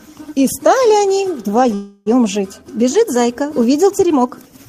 И стали они вдвоем жить. Бежит зайка, увидел теремок